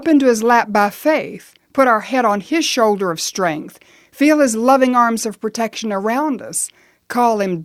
into His lap by faith, put our head on His shoulder of strength, feel His loving arms of protection around us, call Him